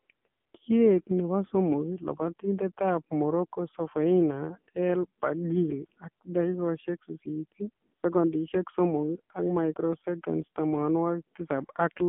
Kiek nebo somok lobotindetab Morocco Soufiane el Bakkali ak dakikaishek sisit , sekondishek somok ak microseconds tamanwokik tisab ak